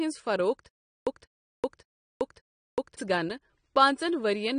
ہٕنٛز فروخت گنہٕ پانٛژن ؤرۍ یَن